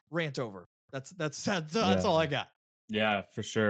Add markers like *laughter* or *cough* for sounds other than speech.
Rant over. That's that's that's, *laughs* that's yeah. all I got. Yeah, for sure.